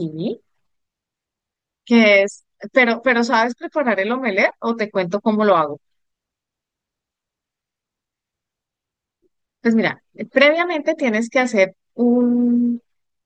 sí, que es, pero, pero ¿sabes preparar el omelette o te cuento cómo lo hago? Pues mira, previamente tienes que hacer un,